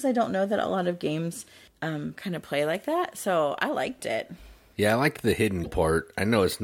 I don't know that a lot of games um, kind of play like that. So I liked it. Yeah, I liked the hidden part. I know it's